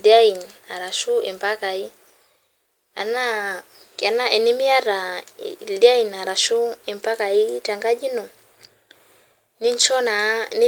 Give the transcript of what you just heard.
ildien ashu impakai anaa enimiata ildien ashu impakai tenkaji ino,